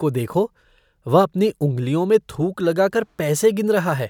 को देखो। वह अपनी उँगलियों में थूक लगा कर पैसे गिन रहा है।